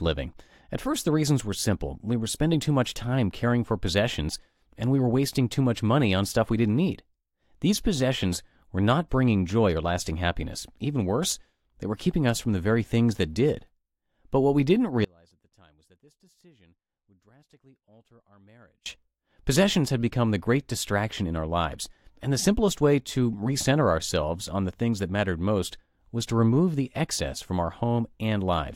living. At first, the reasons were simple. We were spending too much time caring for possessions, and we were wasting too much money on stuff we didn't need. These possessions were not bringing joy or lasting happiness. Even worse, they were keeping us from the very things that did. But what we didn't realize Possessions had become the great distraction in our lives, and the simplest way to recenter ourselves on the things that mattered most was to remove the excess from our home and lives.